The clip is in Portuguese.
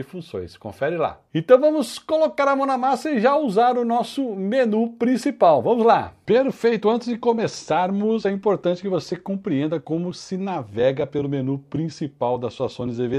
funções. Confere lá. Então vamos colocar a mão na massa e já usar o nosso menu principal. Vamos lá. Perfeito. Antes de começarmos, é importante que você compreenda como se navega pelo menu principal da sua Sony